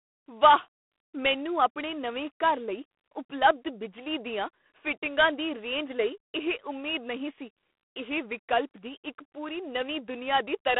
ਵਾਹ, ਮੈਨੂੰ ਆਪਣੇ ਨਵੇਂ ਘਰ ਲਈ ਉਪਲਬਧ ਬਿਜਲੀ ਦੀਆਂ ਫਿਟਿੰਗਾਂ ਦੀ ਰੇਂਜ ਲਈ ਇਹ ਉਮੀਦ ਨਹੀਂ ਸੀ ਇਹ ਵਿਕਲਪ ਦੀ ਇੱਕ ਪੂਰੀ ਨਵੀਂ ਦੁਨੀਆ ਦੀ ਤਰ੍ਹਾਂ